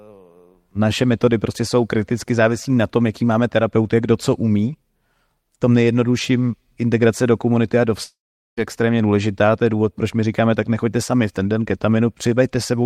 naše metody prostě jsou kriticky závislí na tom, jaký máme terapeuty, kdo co umí. V tom nejjednodušším integrace do komunity a do extrémně důležitá. To je důvod, proč my říkáme, tak nechoďte sami v ten den ketaminu, přiveďte sebou